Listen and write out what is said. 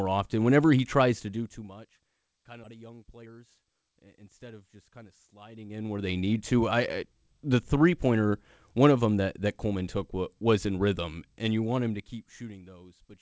often. Whenever he tries to do too much, kind of of young players instead of just kind of sliding in where they need to. I, I the three pointer, one of them that that Coleman took w- was in rhythm, and you want him to keep shooting those, but